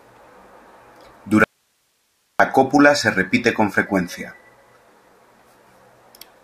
Durante la cópula se repite con frecuencia.